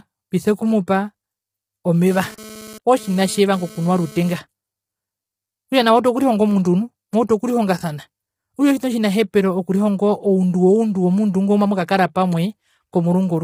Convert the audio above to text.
mbiso kuupa omeva oo tjina tjevanga okunwa rutenga okutja nao wautu okurihonga omundu nu mwautu okurihongasana okutja otjina otjinahepero okurihonga oundu woundu womundu ngo ngumamukakara pamwe komurungu